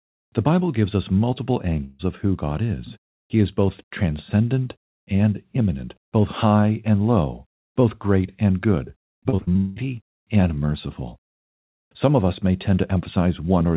The Bible gives us multiple angles of who God is. He is both transcendent and immanent, both high and low, both great and good, both mighty and merciful. Some of us may tend to emphasize one or